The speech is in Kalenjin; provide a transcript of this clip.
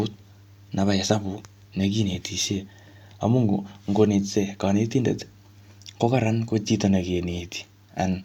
nebo isabuk nekinetishie. Amu ngonetisie kanetindet, ko kararan koip chito nekeneti anan